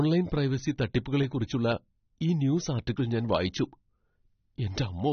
Online privacy തട്ടിപ്പുകളെക്കുറിച്ചുള്ള ഈ news article ഞാൻ വായിച്ചു. എന്റമ്മോ!